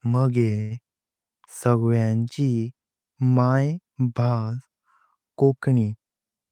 मागें सगळ्यांची माय भास कोंकणी